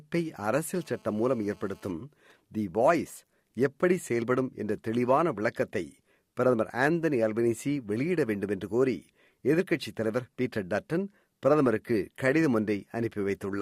அமைப்பை அரசியல் சட்டம் மூலம் ஏற்படுத்தும் தி வாய்ஸ் எப்படி செயல்படும் என்ற தெளிவான விளக்கத்தை பிரதமர் ஆந்தனி அல்பனிசி வெளியிட வேண்டும் என்று கோரி எதிர்க்கட்சித் தலைவர் பீட்டர் டட்டன் பிரதமருக்கு கடிதம் ஒன்றை அனுப்பி வைத்துள்ளார்